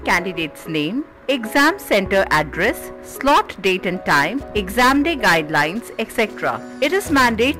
candidate's name, exam center address, slot date and time, exam day guidelines, etc. It is mandatory